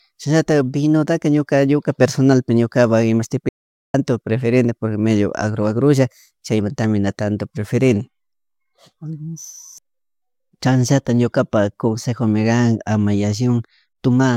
shinatak vitaka ñuka ñuka personal ñuka pak imashtipik tanto preferene porque medio agro agrulla chaymantama na tanto preferene, chashanata ñuka consejome can mana yalligun tomana